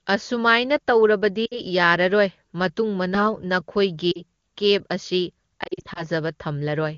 ꯑꯁꯨꯃꯥꯏꯅ ꯇꯧꯔꯕꯗꯤ ꯌꯥꯔꯔꯣꯢ, ꯃꯇꯨꯡ ꯃꯅꯥꯎ ꯅꯈꯣꯏꯒꯤ ꯀꯦꯞ ꯑꯁꯤ ꯑꯩ ꯊꯖꯕ ꯊꯝꯂꯔꯣꯏ꯫